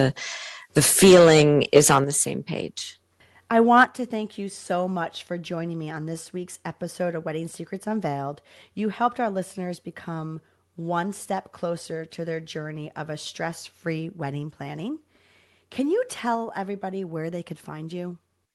the, the feeling is on the same page. I want to thank you so much for joining me on this week's episode of Wedding Secrets Unveiled. You helped our listeners become one step closer to their journey of a stress free wedding planning. Can you tell everybody where they could find you?